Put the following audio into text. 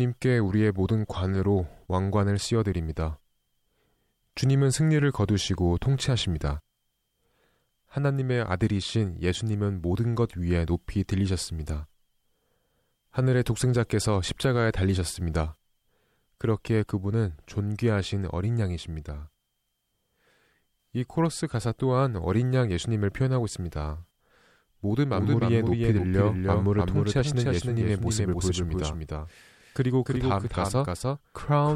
주님께 우리의 모든 관으로 왕관을 씌워드립니다. 주님은 승리를 거두시고 통치하십니다. 하나님의 아들이신 예수님은 모든 것 위에 높이 들리셨습니다. 하늘의 독생자께서 십자가에 달리셨습니다. 그렇게 그분은 존귀하신 어린 양이십니다. 이 코러스 가사 또한 어린 양 예수님을 표현하고 있습니다. 모든 만물 위에 높이 들려 만물을 통치하시는 예수님의 모습을 보여줍니다. 그리고 그 다음 가서 Crown